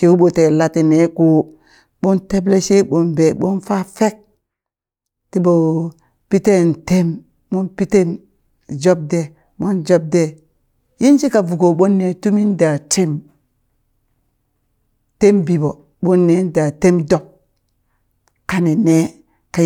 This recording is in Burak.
sheweɓo ten lati ne ko ɓon teble she ɓon be ɓon fa fek tiɓo piteen tem ɓon pi tem jobde mon jobde yinshika vuko ɓonne tumi da tem tem bii ɓo ɓonne da tem dop kani me kaye